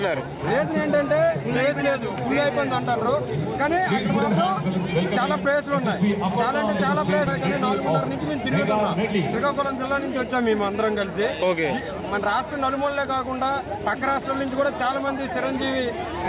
చెప్తున్నారు రీజన్ ఏంటంటే ప్లేస్ లేదు ఫుల్ అయిపోయింది అంటారు కానీ అక్కడ మాత్రం చాలా ప్లేస్లు ఉన్నాయి చాలా అంటే చాలా ప్లేస్లు ఉన్నాయి కానీ నాలుగున్నర నుంచి మేము తిరుగుతున్నాం శ్రీకాకుళం జిల్లా నుంచి వచ్చాం మేము అందరం కలిసి మన రాష్ట్ర నలుమూలలే కాకుండా పక్క రాష్ట్రాల నుంచి కూడా చాలామంది చిరంజీవి